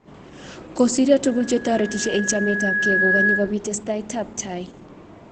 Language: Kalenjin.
kusiryo tugul che toretisyei eng chametapgei ko Kanye kobit tesetab taai